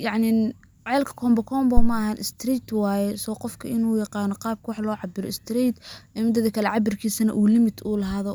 yacni celka kombokombo maahan streyt waye, so qofka in uu aqano qabka wax lo cabiro streyt. Midi kale na cabirkisa limit uu lahado